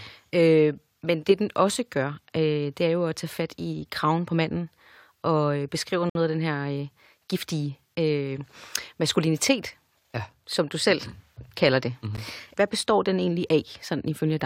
Øh, men det, den også gør, øh, det er jo at tage fat i kraven på manden og øh, beskrive noget af den her øh, giftige øh, maskulinitet, ja. som du selv kalder det. Mm-hmm. Hvad består den egentlig af, sådan ifølge